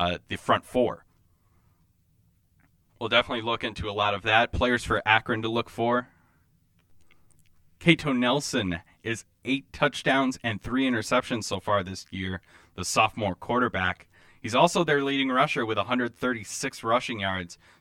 uh, the front four? We'll definitely look into a lot of that. Players for Akron to look for. Kato Nelson is eight touchdowns and three interceptions so far this year, the sophomore quarterback. He's also their leading rusher with 136 rushing yards,